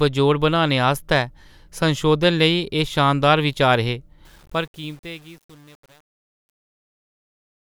बेजोड़ बनाने आस्तै संशोधनें लेई एह् शानदार बिचार हे, पर कीमतें गी सुनने परैंत्त, मेरा जोश ठंडा पेई